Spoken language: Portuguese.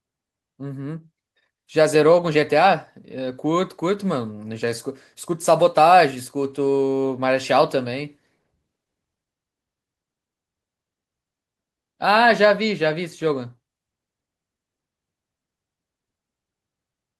Uhum. Já zerou algum GTA? É, curto, curto, mano. Eu Já escuto, escuto Sabotagem, escuto Marechal também. Ah, já vi, já vi esse jogo.